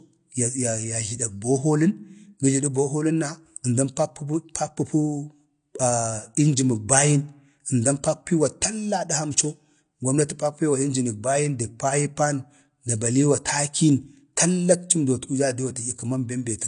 ya ya jlədag boholo, gə jlədə boholən na əmdan pakpəpuu injəmək bayin, əmdan pakpiiwa talla adhamco gomnati a pakpewa injənək bayin dək payipan da baliwa takin, talla akci əmdotku jaa diwa tədiya kəman bem be